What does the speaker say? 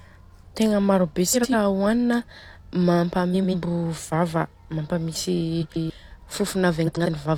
Tegna maro be sy raha ohanina mampamembo vava, mampisy fofona avy agnaty